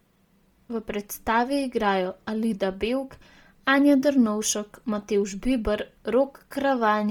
V predstavi igrajo Alida Bevk, Anja Drnovšek, Matevž Biber, Rok Kravanja